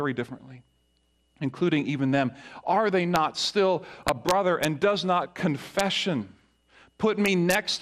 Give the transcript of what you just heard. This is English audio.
differently including even them, are they not still a brother? And does not confession put me next